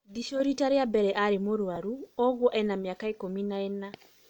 Ndicũ rita rĩa mbere arĩ mũrwaru ũũnguo ena miaka ikũmi na inya